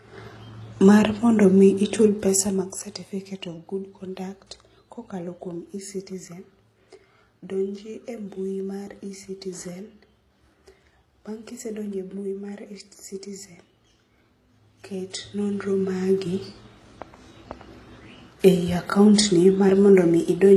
Mar mondo omi ichul pesa mag certificate of good conduct, kokalo kuom e-citizen, donji e mbui mar e-citizen, bang' kisedonje mbui mar e-citizen, ket nonro magi e akaont ni mar mondo omi idonj